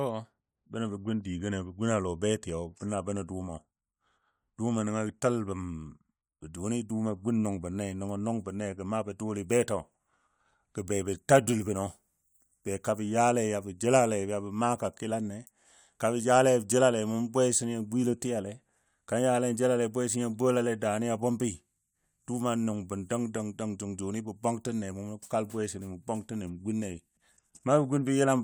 banɔ bə gun digəniyo bə gun a lɔ betiyo bəna bəno dʊʊmɔ, dʊʊmo nəngo a təl bəm jʊni dʊʊmo a gun nʊng bənle nəngo nʊng bənle bə maa ba dʊli betɔ gə be bə ta dul bənɔ beka bə yaale bə jəlale bə maaka kilanle, kabɔ yale jəlale mʊ bwesən gwiilo tiyale, kan yale jəlale bwesən ya bolale daani a bʊmbɨ dʊʊmo nʊng bən dəng dəng dəng jʊni bə bwangtənle mʊ kal bwesən mʊn gunle. Na bə gun bə yəlam